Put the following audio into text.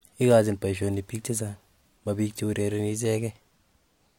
Igochin poishonik piik chechang, mo piik che urereni ichegen